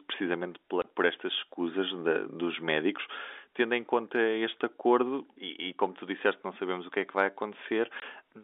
precisamente por estas escusas de, dos médicos. Tendo em conta este acordo, e, e, como tu disseste, não sabemos o que é que vai acontecer,